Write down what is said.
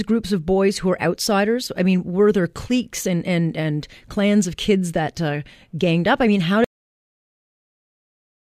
groups of boys who were outsiders? I mean, were there cliques and and and clans of kids that uh, ganged up? I mean, how of